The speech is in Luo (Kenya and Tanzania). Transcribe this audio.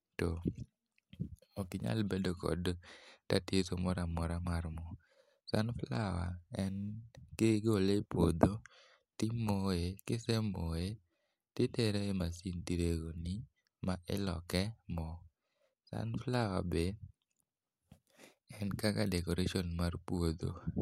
ok inyal bedo kod tatizo moramora mar moo . Sunflower en kigole e puodho, timoye kisemoye titere e masin tirego ni ma iloke moo. Sunflower be en kaka decoration mar puodho.